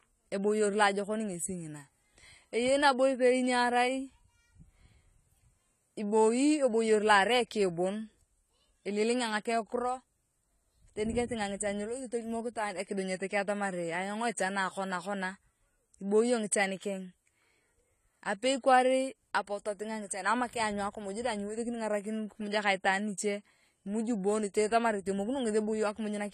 eboyor na ayokom ngesi ngina eyei nabo ipei na arai iboi ebayor lo arai eking bon ililengea ngakekiro teni ketinga ngichan nyelothi tolimok ekudungeth keng atamar yong echana kwana iboyon ngichan keng apei kwaar aput totinga ngichan ama keanyu akimuj nyingarakin kimuya kaa itaan niche imuji bon